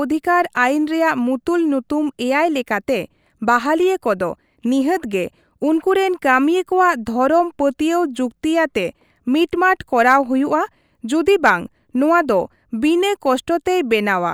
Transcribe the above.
ᱚᱫᱷᱤᱠᱟᱨ ᱟᱭᱤᱱ ᱨᱮᱭᱟᱜ ᱢᱩᱛᱩᱞ ᱧᱩᱛᱩᱢ ᱮᱭᱟᱭ ᱞᱮᱠᱟᱛᱮ, ᱵᱟᱦᱟᱞᱤᱭᱟᱹ ᱠᱚᱫᱚ ᱱᱤᱦᱟᱹᱛ ᱜᱮ ᱩᱱᱠᱩ ᱨᱮᱱ ᱠᱟᱹᱢᱤᱭᱟᱹ ᱠᱚᱣᱟᱜ ᱫᱷᱚᱨᱚᱢ ᱯᱟᱹᱛᱭᱟᱹᱣ ᱡᱩᱠᱛᱤᱭᱟᱛᱮ ᱢᱤᱴᱢᱟᱴ ᱠᱚᱨᱟᱣ ᱦᱩᱭᱩᱜᱼᱟ ᱡᱩᱫᱤ ᱵᱟᱝ ᱱᱚᱣᱟ ᱫᱚ ᱵᱤᱱᱟᱹ ᱠᱚᱥᱴᱚ ᱛᱮᱭ ᱵᱮᱱᱟᱣᱟ